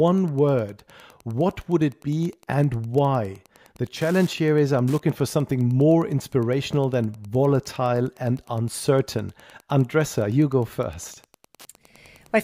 one word, what would it be and why? The challenge here is I'm looking for something more inspirational than volatile and uncertain. Andressa, you go first. But if